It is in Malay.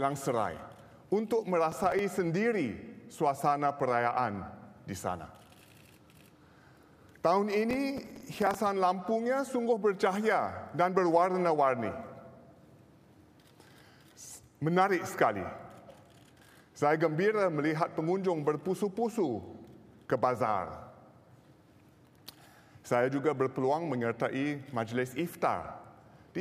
Gelang Serai untuk merasai sendiri suasana perayaan di sana. Tahun ini, hiasan lampungnya sungguh bercahaya dan berwarna-warni. Menarik sekali. Saya gembira melihat pengunjung berpusu-pusu ke bazar saya juga berpeluang menyertai majlis iftar di